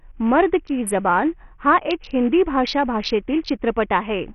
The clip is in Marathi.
मर्द की जबान हा एक हिंदी भाषा भाषेतील चित्रपट आहे.